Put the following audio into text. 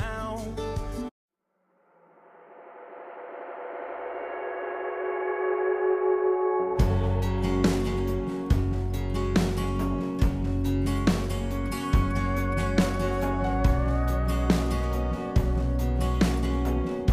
own.